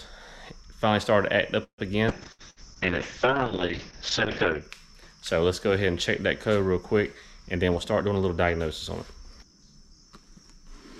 finally started to act up again, and it finally set a code. So let's go ahead and check that code real quick, and then we'll start doing a little diagnosis on it.